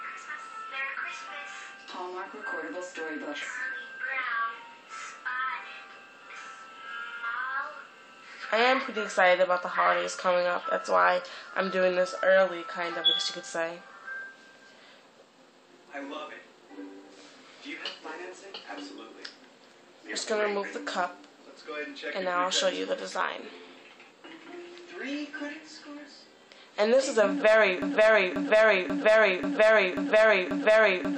Hallmark recordable storybooks. I am pretty excited about the holidays coming up. That's why I'm doing this early, kind of, I guess you could say. I love it. Do you have financing? Absolutely. I'm just going to remove the cup, and, and now I'll show you the design. Three credit scores? And this is a very